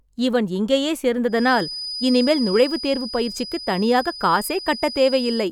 இவன் இங்கேயே சேர்ந்ததனால், இனிமேல் நுழைவு தேர்வு பயிற்சிக்கு தனியாக காசே கட்ட தேவையில்லை